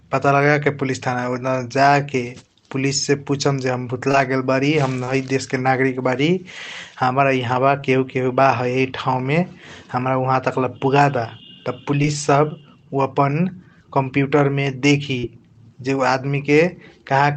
पता लगाके पुलिस थाना उजान जाके पुलिस से पुसम ज हम भूतगेल बारी । हाम है देश क नागरिक बारी हाम्रा हबा केहु केहु बा है है ठाऊ मे हाम्रा उह टाकला पूगदा त पुलिस सब उआपन कंप्युटर मे देखि ज आदमी के कहा